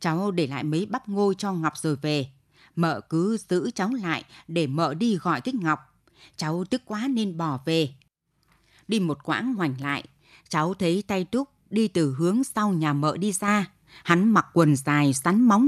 cháu để lại mấy bắp ngô cho Ngọc rồi về. Mợ cứ giữ cháu lại để mợ đi gọi cái Ngọc. Cháu tức quá nên bỏ về. Đi một quãng hoành lại, cháu thấy tay Túc đi từ hướng sau nhà mợ đi ra. Hắn mặc quần dài sắn móng